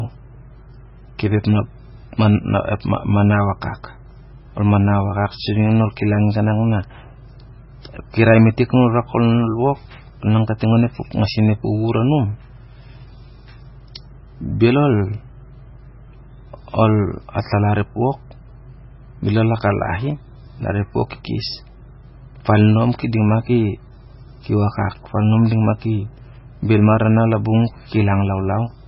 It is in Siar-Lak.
Kep ep manau akak, ol manau akak sur ding ol kilangi kanak na ep kirai metik na ol rak ol wok, inau kating ona puken na i ngasia ep wuwur anum, bel ol atalar ep wok bel ol akalah i, ep woki les. Ep falinoai ding mah wakak. Bel na lar na kebong a kikiang laulau.